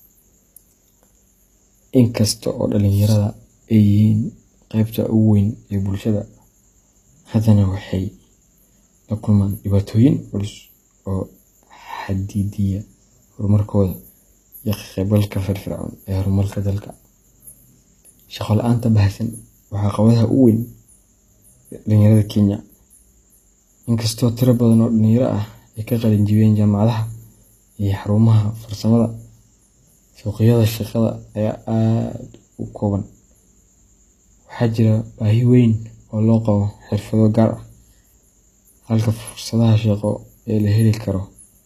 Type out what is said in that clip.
Inkasta oo dhalinyarada ay yihiin qaybta ugu weyn ee bulshada, haddana waxay la kulmaan dhibaatooyin culus oo xaddidaya horumarkooda iyo ka qaybgalka firfircoon ee horumarka dalka. Shaqo la’aanta baahsan waa caqabadda ugu weyn ee dhalinyarada Kenya. Inkastoo tiro badan oo dhalinyaro ah ay ka qalin jebiyaan jaamacadaha iyo xarumaha farsamada, suuqyada shaqada ayaa aad u kooban. Waxaa jira baahi weyn oo loo qabo xirfado gaar ah, halka fursadaha shaqo ee la heli karo